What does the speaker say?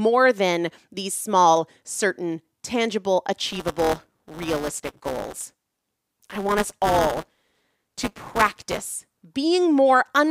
more than these small, certain, tangible, achievable, realistic goals. I want us all to practice being more